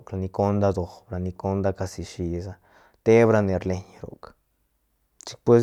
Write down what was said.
la ni conda doob ni conda casi shisa teb ra ne rleñ roc chic pues